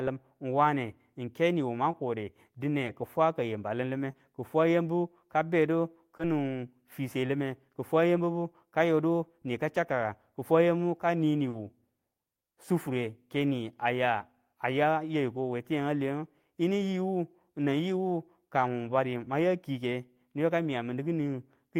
lim uwane ng ke niwu mang kode dine kifwaka yam biba limlinme ki fwa yam bibu ka bedu kini fiswa lime ki fwa yam bibu ka yodu nika cha kaku, ki fwa yamu ka ni niwu su fure keni aya aya yayu ko we tiya. Ngu a lengu, yinu yiwu ka mun badu mwan ya kike nibu ki miya mindu